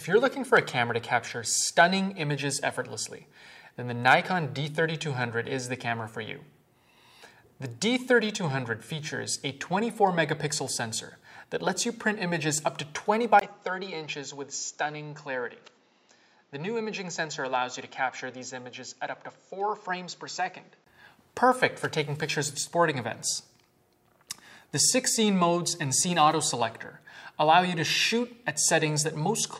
If you're looking for a camera to capture stunning images effortlessly, then the Nikon D3200 is the camera for you. The D3200 features a 24 megapixel sensor that lets you print images up to 20 by 30 inches with stunning clarity. The new imaging sensor allows you to capture these images at up to 4 frames per second, perfect for taking pictures at sporting events. The six scene modes and scene auto selector allow you to shoot at settings that most